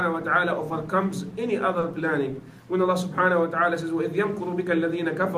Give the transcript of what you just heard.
wa ta'ala overcomes any other planning when Allah subhanahu wa ta'ala says وَإِذْ يَمْكُرُ بِكَ الَّذِينَ